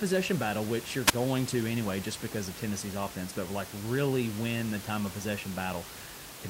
possession battle, which you're going to anyway, just because of Tennessee's offense, but like really win the time of possession battle,